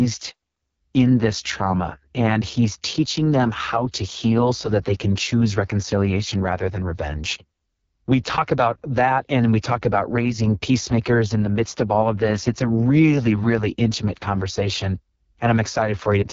raised in this trauma and he's teaching them how to heal so that they can choose reconciliation rather than revenge. We talk about that and we talk about raising peacemakers in the midst of all of this. It's a really, really intimate conversation. And I'm excited for you